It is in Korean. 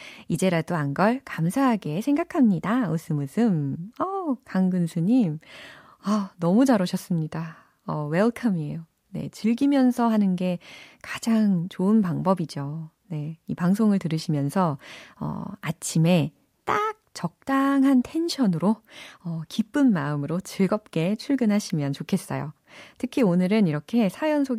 이제라도 안 걸 감사하게 생각합니다. 웃음 웃음. 어, 강근수님. 아, 너무 잘 오셨습니다. 어, 웰컴이에요. 네, 즐기면서 하는 게 가장 좋은 방법이죠. 네, 이 방송을 들으시면서, 어, 아침에 딱 적당한 텐션으로, 어, 기쁜 마음으로 즐겁게 출근하시면 좋겠어요. 특히 오늘은 이렇게 사연